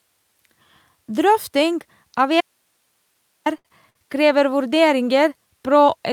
Drøfting av krever vurderinger pro